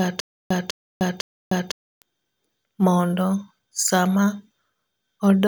mondo sama odok